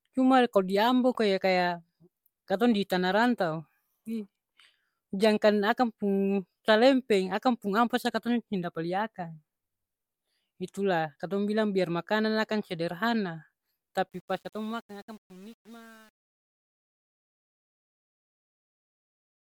Cuma kal di ambon kaya kaya katong di tanah rantau. Wi, jang kan akang pung salempeng, akang pung ampas sa katong seng dapa lia akang. Itulah katong bilang biar makanan la akang sederhana, tapi pas katong makang akang pung nikmat, dengan akang punya